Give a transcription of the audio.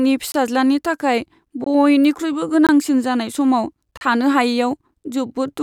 आंनि फिसाज्लानि थाखाय बयनिख्रुइबो गोनांसिन जानाय समाव थानो हायैआव जोबोद